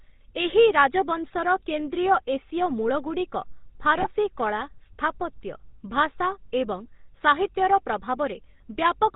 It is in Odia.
ଏହି ରାଜବଂଶର କେନ୍ଦ୍ରୀୟ ଏସୀୟ ମୂଳଗୁଡ଼ିକ ଫାରସୀ କଳା, ସ୍ଥାପତ୍ୟ, ଭାଷା ଏବଂ ସାହିତ୍ୟର ପ୍ରଭାବରେ ବ୍ୟାପକ